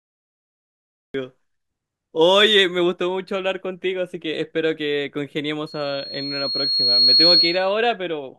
Oye, me gustó mucho hablar contigo, así que espero que congeniemos a- en una próxima. Me tengo que ir ahora, pero